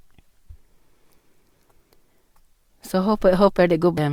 Så håpe håper det går dem.